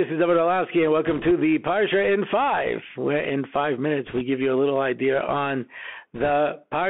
this is Dovid Orlofsky, and welcome to the Parsha in Five, where in five minutes we give you a little idea on the